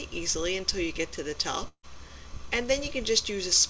easily until you get to the top. And then you can just use a